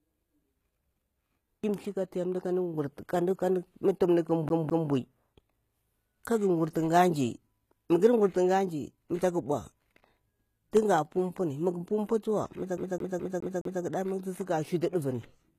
kan vutu imi ata u kam mdu gurtu ghaji mah ghar gurtu ghaji mu tsak ɓau tunga pu puni mu tsak da satu ga shutu ni